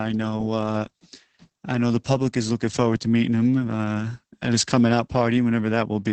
I know uh, I know the public is looking forward to meeting him uh, at his coming out party, whenever that will